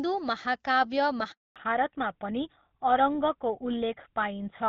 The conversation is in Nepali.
महाकाव्य महाभारतमा पनि अरङ्गको उल्लेख पाइन्छ।